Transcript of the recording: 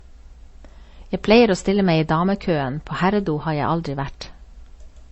Jeg pleier å stille meg i damekøen, på herredo har jeg aldri vært.